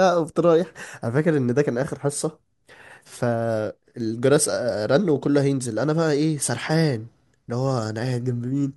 لا قمت رايح انا فاكر ان ده كان اخر حصه فالجرس آه، رن وكله هينزل انا بقى ايه سرحان اللي هو انا قاعد جنب مين